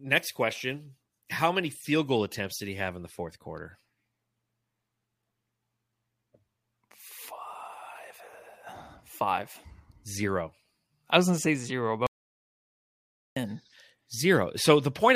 Next question: How many field goal attempts did he have in the fourth quarter? five? Zero. I was gonna say zero, but again? Zero. So the point